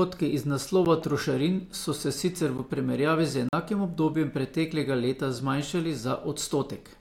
Prihodki iz naslova trošarin so se sicer v primerjavi z enakim obdobjem preteklega leta zmanjšali za odstotek.